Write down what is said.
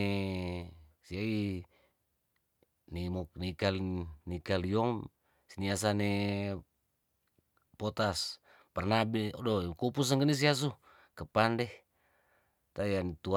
si nimuk nikel nikel yong siniasane potas, pernah be odoh kopus senggeni siasu kepande tayan